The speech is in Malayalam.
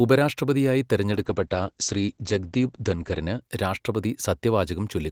ഉപരാഷ്ട്രപതിയായി തെരെഞ്ഞെടുക്കപ്പെട്ട ശ്രീ ജഗ്ദീപ് ധൻഖറിന് രാഷ്ട്രപതി സത്യവാചകം